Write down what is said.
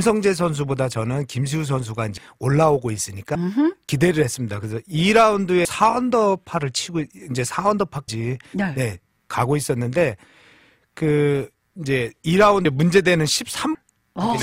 임성재 선수보다 저는 김시우 선수가 이제 올라오고 있으니까 음흠. 기대를 했습니다. 그래서 2라운드에도 4언더 파를 치고 이제 4언더 파까지 네. 네. 가고 있었는데 그 이제 2라운드 이제 문제되는 13번홀. 어,